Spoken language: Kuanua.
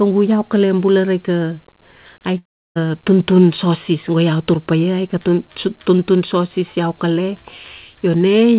kaugu iau kale bula raika, aika tuntun sosis. Go iau tur paia aika, tun- tuntun sosis iau kale, io na